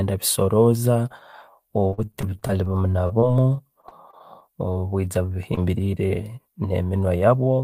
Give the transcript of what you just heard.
bisorooza obutti obutali obumunabuumu obwijja buhimbiriire ne'minwa yabyo